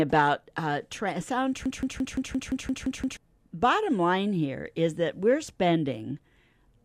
about uh, tra- sound bottom line here is that we're spending